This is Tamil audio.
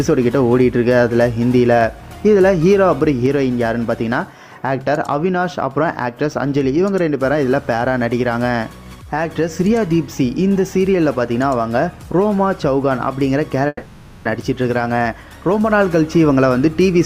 எபிசோடு கிட்ட ஓடிட்டுருக்கு அதில் ஹிந்தியில் இதில் ஹீரோ அப்புறம் ஹீரோயின் யாருன்னு பார்த்தீங்கன்னா ஆக்டர் அவினாஷ் அப்புறம் ஆக்ட்ரஸ் அஞ்சலி இவங்க ரெண்டு பேரும் இதில் பேராக நடிக்கிறாங்க ஆக்ட்ரஸ் ரியா தீப்சி இந்த சீரியலில் பார்த்தீங்கன்னா அவங்க ரோமா சௌகான் அப்படிங்கிற கேரக்டரில் நடிச்சிட்ருக்கிறாங்க ரொம்ப நாள் கழிச்சு இவங்களை வந்து டிவி